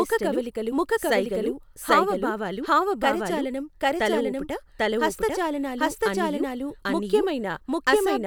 చేష్టలు ముఖ కవళికలు సైగలు హావభావాలు కరచాలనం తలఊపుట హస్త చాలనాలు అన్నియూ ముఖ్యమైన